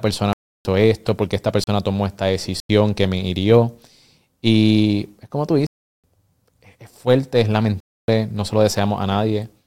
persona hizo esto, porque esta persona tomó esta decisión que me hirió. Y es como tú dices, es fuerte, es lamentable, no se lo deseamos a nadie.